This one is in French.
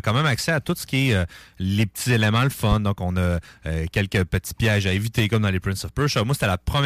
quand même accès à tout ce qui est euh, les petits éléments, le fun. Donc, on a euh, quelques petits pièges à éviter, comme dans les Prince of Persia. Moi, c'était la première